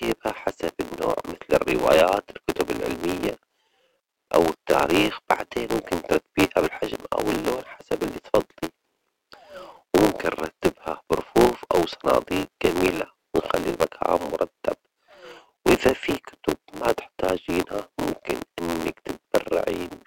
حسب النوع مثل الروايات، الكتب العلمية أو التاريخ، بعدين ممكن ترتبيها بالحجم أو اللون حسب اللي تفضليه، وممكن ترتبيها على رفوف أو في صناديج جميلة و نخلي المكان مرتب ، وإذا في كتب ما تحتاجينها، ممكن إنك تتبرعين